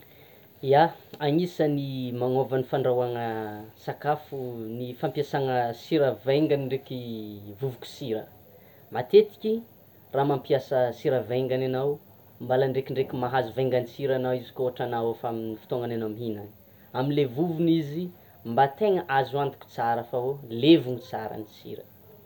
Ia! Anisan'ny magnova ny fandrahoana sakafo ny fampiasana sira vaingany ndreky vovoka sira, matetiky raha mampiasa sira vaingany anao mbala ndrekindreky mahazo vaingan-tsira anaoizy koa ohatra anao amin'ny fotoanany anao mihinana; amle vovony izy mba tegna azo antoko tsara fa ho, levona tsara ny sira.